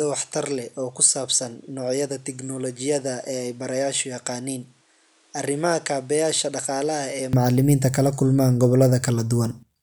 waxtar leh oo ku saabsan noocyada tignoolajiyada ee ay barayaashu yaqaaniin, arrimaha kaabeyaasha dhaqaalaha ee macallimiinta kala kulmaan gobollada kala duwan.